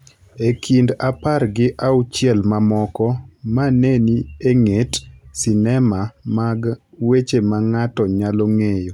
e kind apar gi auchiel mamoko ma ne ni e ng’et sinema mag weche ma ng’ato nyalo ng’eyo.